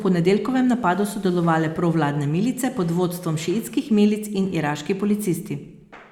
ponedeljkovem napadu sodelovale provladne milice pod vodstvom šiitskih milic in iraški policisti.